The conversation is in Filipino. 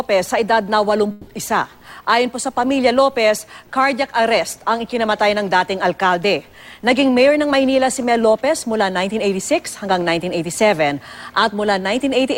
Lopez sa edad na 81. Ayon po sa pamilya Lopez, cardiac arrest ang ikinamatay ng dating alkalde. Naging mayor ng Maynila si Mel Lopez mula 1986 hanggang 1987 at mula 1988